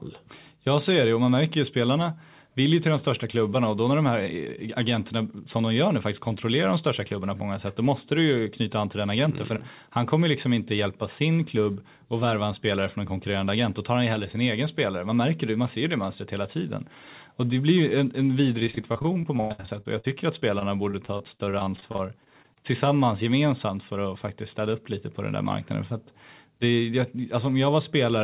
Ja så är det och man märker ju spelarna vill ju till de största klubbarna och då när de här eh, agenterna som de gör nu faktiskt kontrollerar de största klubbarna på många sätt då måste du ju knyta an till den agenten mm. för han kommer ju liksom inte hjälpa sin klubb och värva en spelare från en konkurrerande agent. Då tar han ju hellre sin egen spelare. Man märker det, man ser det mönstret hela tiden. Och det blir ju en, en vidrig situation på många sätt och jag tycker att spelarna borde ta ett större ansvar tillsammans, gemensamt för att faktiskt städa upp lite på den där marknaden. För att det, jag, alltså om jag var spelare,